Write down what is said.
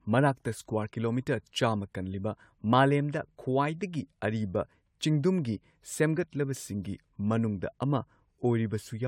ꯃꯔꯥꯛꯇ square kilometre ꯆꯥꯝꯃ ꯀꯜꯂꯤꯕ, ꯃꯥꯂꯦꯝꯗ ꯈ꯭ꯋꯥꯏꯗꯒꯤ ꯑꯔꯤꯕ ꯆꯤꯡꯗꯨꯝꯒꯤ ꯁꯦꯝꯒꯠꯂꯕꯁꯤꯡꯒꯤ ꯃꯅꯨꯡꯗ ꯑꯃ ꯑꯣꯏꯔꯤꯕꯁꯨ